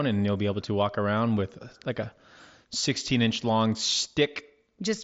and you'll be able to walk around with like a 16 inch long stick. Just